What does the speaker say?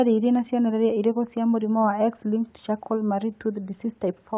ndariri na cionereria irĩkũ cia mũrimũ wa X linked Charcot Marie Tooth disease type 4?